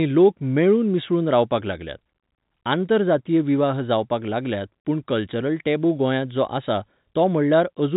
आनी लोक मेळून मिसळून रावपाक लागल्यात. आंतर जातीय विवाह जावपाक लागल्यात पूण कल्चरल टेबू गोंयांत जो आसा, तो म्हणल्यार अजून